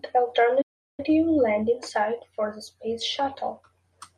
alternative landing site for the Space Shuttle.